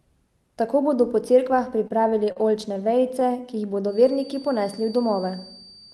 Tako bodo po cerkvah pripravili oljčne vejice, ki jih bodo verniki ponesli v domove.